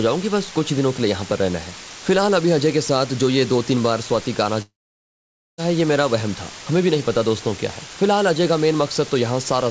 जाऊंगी बस कुछ दिनों के लिए यहाँ पर रहना है फिलहाल अभी अजय के साथ जो ये दो तीन बार स्वाति का आना है ये मेरा वहम था हमें भी नहीं पता दोस्तों क्या है फिलहाल अजय का मेन मकसद तो यहाँ सारा